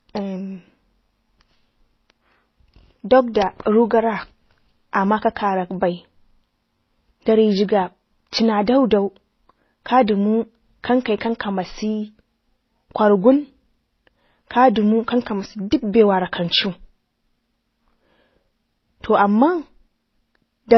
dagda rugara amaka karakbai dari jigab cina dagdau kadumu kan kayi kanka mase kwargun kadumu kan ka mase dikbewana kancu to amman